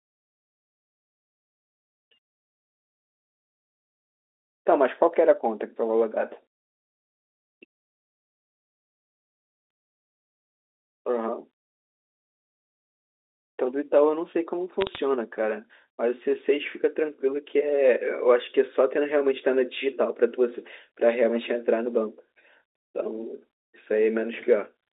Então, mas qual que era a conta que estava logada? Aham. Então, do Itaú eu não sei como funciona, cara. Mas o C6 fica tranquilo que é. Eu acho que é só tendo realmente estar na digital pra tu, para realmente entrar no banco. Então, isso aí é menos pior.